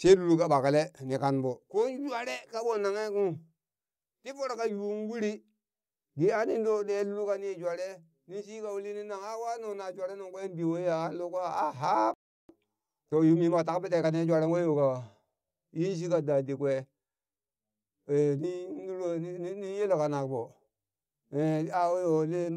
she lulka ɓakle ni kanɓo kon jware ka ɓon nanghe kung ti voro ka yun uri ge ani lo ɗe lulkani jware nin shika uli nin nang a wanu na jwere nunkwe di waiya a lukwa ahab to yumi mwa tanpite kane jwaren weyo ka yinshika dadikwe nin yela kankɓo